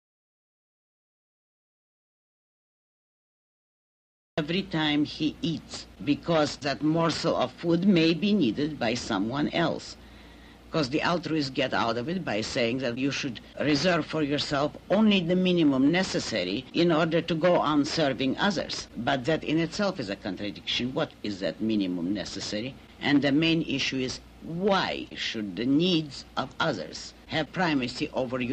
every time he eats, because that morsel of food may be needed by someone else because the altruists get out of it by saying that you should reserve for yourself only the minimum necessary in order to go on serving others. But that in itself is a contradiction. What is that minimum necessary? And the main issue is why should the needs of others have primacy over